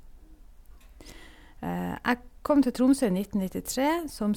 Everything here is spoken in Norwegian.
Jeg kom til Tromsø i nitten nittitre, som